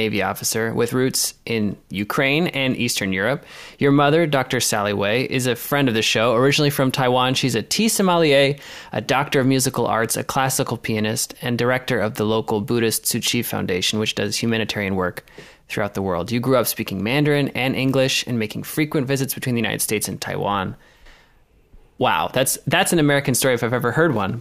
Navy officer with roots in Ukraine and Eastern Europe. Your mother, Dr. Sally Wei, is a friend of the show. Originally from Taiwan, she's a tea sommelier, a doctor of musical arts, a classical pianist, and director of the local Buddhist Tzu Chi Foundation, which does humanitarian work throughout the world. You grew up speaking Mandarin and English and making frequent visits between the United States and Taiwan. Wow, that's that's an American story if I've ever heard one.